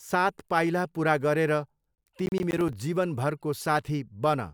सात पाइला पुरा गरेर तिमी मेरो जीवनभरको साथी बन।